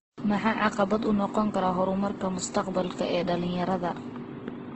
Maxaa caqabad ku noqon kara horumarka mustaqbalka ee dhalinyarada?